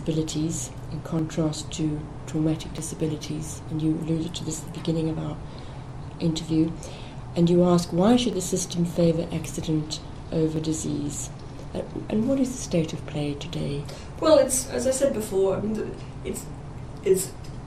disabilities in contrast to traumatic disabilities, and you alluded to this at the beginning of our interview. And you ask, why should the system favour accident over disease? Uh, and what is the state of play today? Well, it's as I said before. I mean, it's it's